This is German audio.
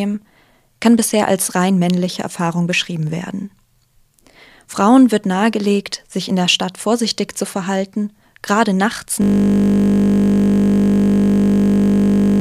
kann bisher als rein männliche Erfahrung beschrieben werden. Frauen wird nahegelegt, sich in der Stadt vorsichtig zu verhalten, gerade nachts